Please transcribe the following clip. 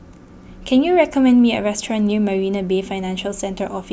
can you recommend me a restaurant near Marina Bay Financial Centre Office